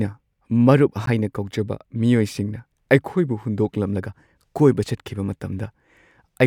ꯃꯔꯨꯞ ꯍꯥꯢꯅ ꯀꯧꯖꯕ ꯃꯤꯑꯣꯏꯁꯤꯡꯅ ꯑꯩꯈꯣꯏꯕꯨ ꯍꯨꯟꯗꯣꯛꯂꯝꯂꯒ ꯀꯣꯏꯕ ꯆꯠꯈꯤꯕ ꯃꯇꯝꯗ